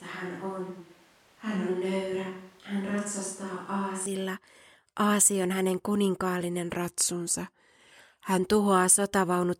hän on. Hän on nöyrä, hän ratsastaa aasilla, aasi on hänen kuninkaallinen ratsunsa. Hän tuhoaa sotavaunut